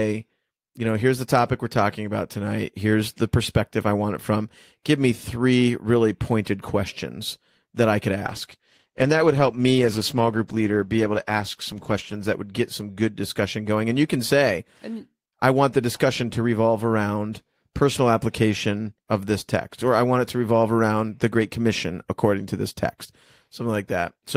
you know, here's the topic we're talking about tonight. Here's the perspective I want it from. Give me three really pointed questions that I could ask. And that would help me as a small group leader be able to ask some questions that would get some good discussion going. And you can say, and- I want the discussion to revolve around personal application of this text, or I want it to revolve around the Great Commission according to this text, something like that.